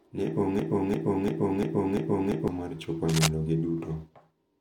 Ne ong’eyo, mar chopo nyalogi duto.